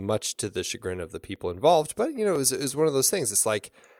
much to the chagrin of the people involved but you know it was, it was, one of those things it's like